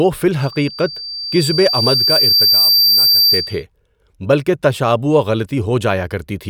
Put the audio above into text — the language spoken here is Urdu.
وہ فی الحقیقت کِذبِ عَمَد کا ارتکاب نہ کرتے تھے بلکہ تشابُہ وغلطی ہو جایا کرتی